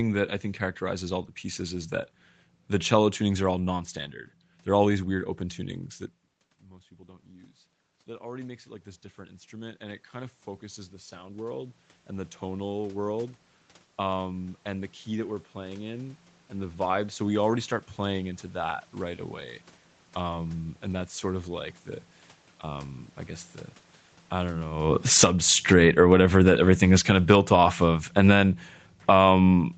that I think characterizes all the pieces is that the cello tunings are all non-standard. They're all these weird open tunings that most people don't use. So that already makes it like this different instrument, and it kind of focuses the sound world and the tonal world, um, and the key that we're playing in and the vibe. So we already start playing into that right away, um, and that's sort of like the, um, I guess the I don't know, substrate or whatever that everything is kind of built off of. And then um, from